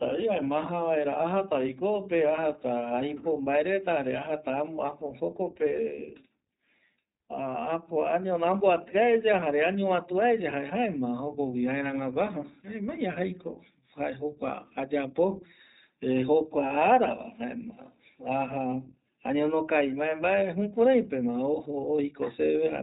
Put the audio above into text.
vi jaema ajata ko ko pe ajat aipo vaereta, ajata jokope añono amboaiti aeya jare añeobati aeya jaema jukurei aeraigagua jare jamai aja iako jae jokua yapo jokua ara pe jaema aja opa añono kavi vae vae, jukurei pe ma ojo oiko se ve